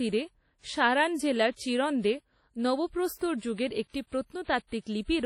তীরে, সারান জেলার চিরন্দে নবপ্রস্তর যুগের একটি প্রত্নতাত্ত্বিক লিপি